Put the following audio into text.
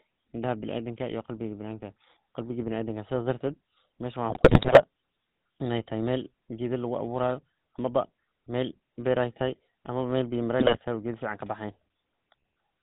indaxa biniadamka iyo qalbika biniadamka, sidhas dhartedh, meshan waxan kuqexi karaa inay taxay mel qeedha laguawurayo, amaba mel ber aya taya ama mel biya mareen ay tahay o qedha fican kabixixayan.